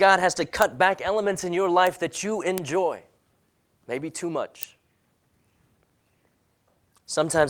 God has to cut back elements in your life that you enjoy, maybe too much. Sometimes